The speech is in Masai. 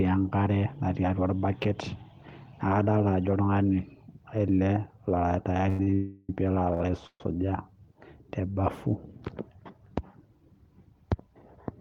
enkare torbaket neeku oltungani ele oloito alo aisuja